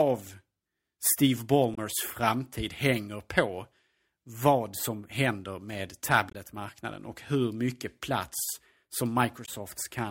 Steve Ballmers framtid hänger på vad som händer med tabletmarknaden och hur mycket plats som Microsoft kan,